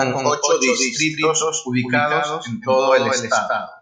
con ocho distritos ubicados en todo el estado.